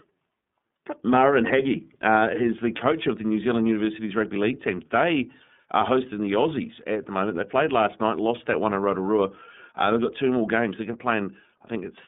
Marin Haggie uh, is the coach of the New Zealand University's rugby league team. They are hosting the Aussies at the moment. They played last night, lost that one in Rotorua. Uh, they've got two more games. They're playing, play in, I think it's